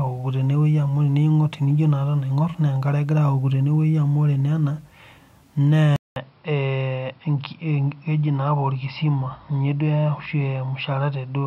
aoku tenewueji amu tenijo aton aingor na enkare egira aaoku tene amu ore na ena na orkisima amu ore ninye duo